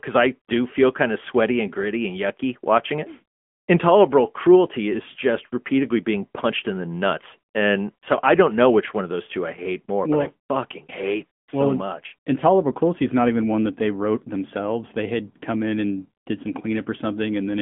cuz I do feel kind of sweaty and gritty and yucky watching it. Intolerable cruelty is just repeatedly being punched in the nuts. And so I don't know which one of those two I hate more, well, but I fucking hate so well, much. Intolerable Cruelty is not even one that they wrote themselves. They had come in and did some cleanup or something, and then